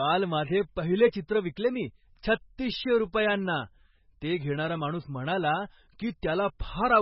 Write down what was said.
काल माझे पहिले चित्र विकले मी, तीन हजार सहाशे रुपयांना. ते घेणारा माणूस म्हणाला की त्याला फार